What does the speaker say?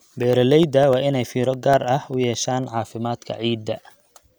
Beeralayda waa inay fiiro gaar ah u yeeshaan caafimaadka ciidda.